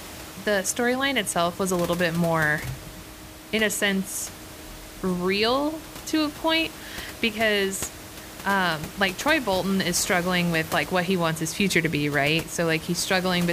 the storyline itself was a little bit more in a sense real to a point because um like Troy Bolton is struggling with like what he wants his future to be, right? So like he's struggling